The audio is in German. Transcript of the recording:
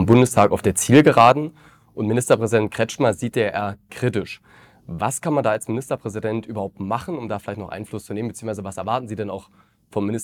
Bundestag auf der Zielgeraden und Ministerpräsident Kretschmer sieht der eher kritisch. Was kann man da als Ministerpräsident überhaupt machen, um da vielleicht noch Einfluss zu nehmen, beziehungsweise was erwarten Sie denn auch vom